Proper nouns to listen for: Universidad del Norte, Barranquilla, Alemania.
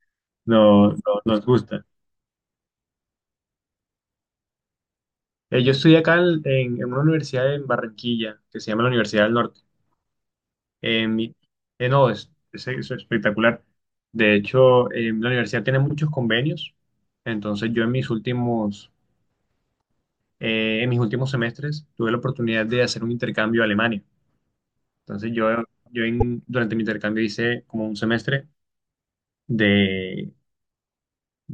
nos, nos nos gusta. Eh, yo estudié acá en, en- en una universidad en Barranquilla, que se llama la Universidad del Norte. Eh, mi- eh, no, es, es- es espectacular. De hecho, eh, la universidad tiene muchos convenios. Entonces, yo en mis últimos, eh, en mis últimos semestres tuve la oportunidad de hacer un intercambio a Alemania. Entonces, yo, yo en- durante mi intercambio hice como un semestre